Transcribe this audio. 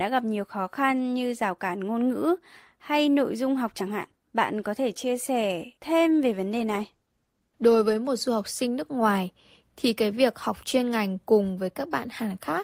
đã gặp nhiều khó khăn như rào cản ngôn ngữ hay nội dung học chẳng hạn. Bạn có thể chia sẻ thêm về vấn đề này. Đối với một du học sinh nước ngoài thì cái việc học chuyên ngành cùng với các bạn Hàn khác